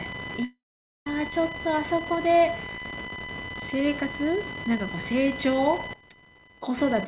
いー、ちょっとあそこで生活、なんかこう成長、子育て